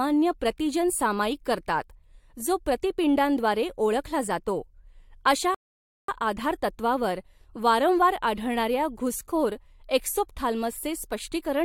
प्रतिजन सामायिक करतात जो प्रतिपिंडांद्वारे ओळखला जातो, अशा आधारतत्वावर वारंवार आढळणाऱ्या घुसखोर एक्सोप्थाल्मसचे स्पष्टीकरण